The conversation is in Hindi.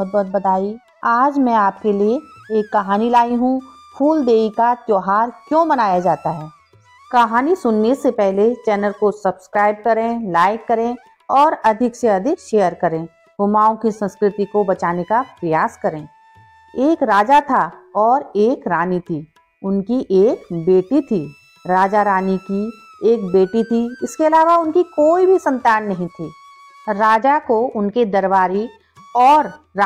बहुत बहुत बधाई आज मैं आपके लिए एक कहानी लाई हूँ फूल देवी का त्यौहार क्यों मनाया जाता है कहानी सुनने से पहले चैनल को सब्सक्राइब करें लाइक करें और अधिक से अधिक शेयर करें कुमाऊँ की संस्कृति को बचाने का प्रयास करें एक राजा था और एक रानी थी उनकी एक बेटी थी राजा रानी की एक बेटी थी इसके अलावा उनकी कोई भी संतान नहीं थी राजा को उनके दरबारी और